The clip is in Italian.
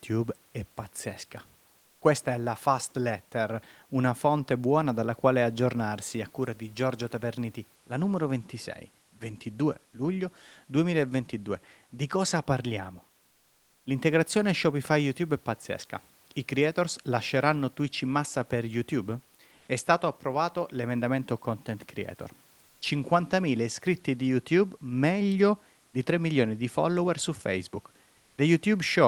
YouTube è pazzesca. Questa è la Fast Letter, una fonte buona dalla quale aggiornarsi a cura di Giorgio Taverniti, la numero 26, 22 luglio 2022. Di cosa parliamo? L'integrazione Shopify YouTube è pazzesca. I creators lasceranno Twitch in massa per YouTube? È stato approvato l'emendamento Content Creator. 50.000 iscritti di YouTube meglio di 3 milioni di follower su Facebook The YouTube Show,